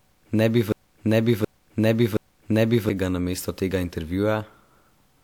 vsakega namesto tega intervjuja?